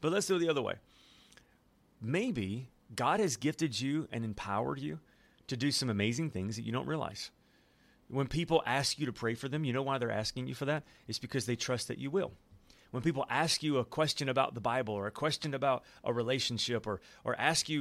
let's do it the other way. Maybe God has gifted you and empowered you to do some amazing things that you don't realize. When people ask you to pray for them, you know why they're asking you for that? It's because they trust that you will. When people ask you a question about the Bible or a question about a relationship or, or ask you